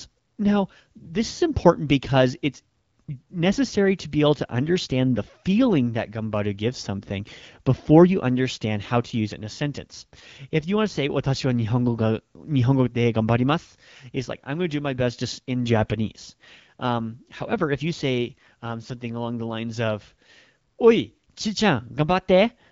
Now, this is important because it's necessary to be able to understand the feeling that gambaro gives something before you understand how to use it in a sentence. If you want to say, watashi wa nihongo, ga, nihongo de gambarimasu, it's like, I'm going to do my best just in Japanese. Um, however, if you say um, something along the lines of, oi, Chichan, chan gambatte.